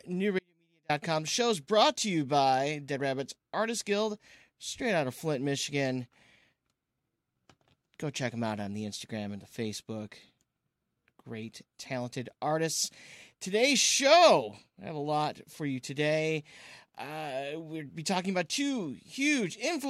NewRadioMedia.com. Shows brought to you by Dead Rabbits Artist Guild, straight out of Flint, Michigan. Go check them out on the Instagram and the Facebook. Great, talented artists. Today's show, I have a lot for you today. Uh, we'd be talking about two huge